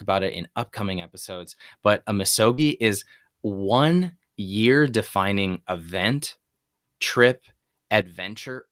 about it in upcoming episodes. But a misogi is one year defining event, trip, adventure, or